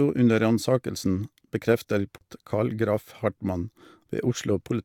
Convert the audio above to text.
under ransakelsen, bekrefter Carl Graff Hartmann ved Oslo